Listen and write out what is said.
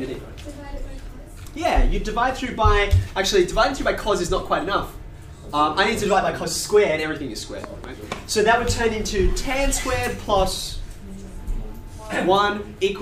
Nadine. Yeah, you divide through by, actually dividing through by cos is not quite enough. Um, I need to divide by cos squared everything is squared. Right? So that would turn into tan squared plus 1